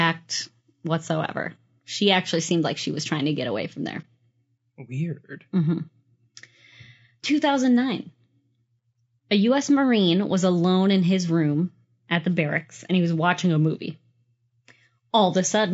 contact whatsoever. She actually seemed like she was trying to get away from there. Weird. Mm-hmm. 2009. A U.S. Marine was alone in his room at the barracks and he was watching a movie. All of a sudden,